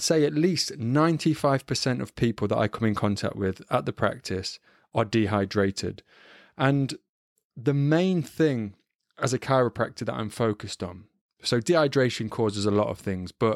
say at least 95% of people that I come in contact with at the practice are dehydrated. And the main thing as a chiropractor that I'm focused on, so dehydration causes a lot of things, but